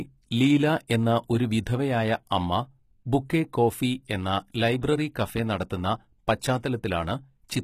ലീല എന്ന ഒരു വിധവയായ അമ്മ 'ബുക്ക് എ കോഫി' എന്ന ലൈബ്രറി കഫെ നടത്തുന്ന പശ്ചാത്തലത്തിലാണ്